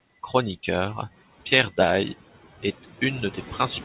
chroniqueur, Pierre Daye est une des principales